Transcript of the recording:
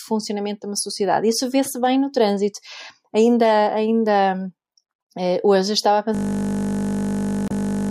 funcionamento de uma sociedade. Isso vê-se bem no trânsito. Ainda, ainda eh, hoje estava a pensar